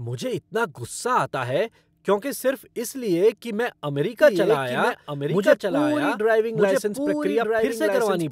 मुझे इतना गुस्सा आता है क्योंकि सिर्फ इस लिए कि मैं अमेरिका चला आया, मुझे पूरी ड्राइविंग लाइसेंस प्रक्रिया फिर से करवानी